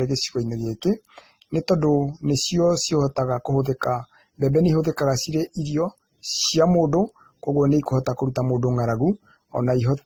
gĩcigo-inĩ gĩkĩ, nĩ tondũ nĩcio cihotaga kũhũthĩka, mbembe nĩ ihũthĩkaga cirĩ irio, cia mũndũ, kwoguo nĩ ikũhota kũruta mũndũ ng'aragu, o na ihote